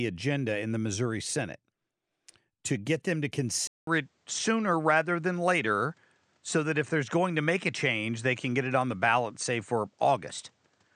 agenda in the Missouri Senate to get them to consider it sooner rather than later so that if there's going to make a change, they can get it on the ballot, say, for August.